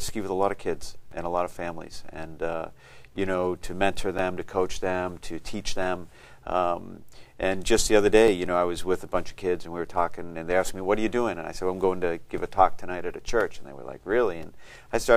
ski with a lot of kids and a lot of families. And, uh, you know, to mentor them, to coach them, to teach them. Um, and just the other day, you know, I was with a bunch of kids and we were talking and they asked me, what are you doing? And I said, well, I'm going to give a talk tonight at a church. And they were like, really? And I started